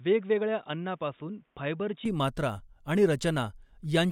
वेगवेगळ्या अन्नापासून फायबरची मात्रा आणि रचना या़ंची